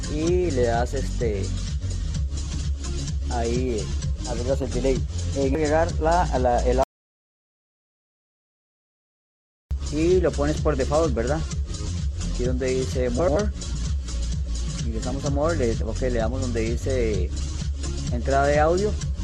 y le das este ahí arreglas el delay agregar el y lo pones por default verdad donde dice More, ingresamos a More, le, damos donde dice entrada de audio.